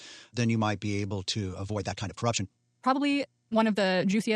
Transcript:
then you might be able to avoid that kind of corruption. Probably one of the juiciest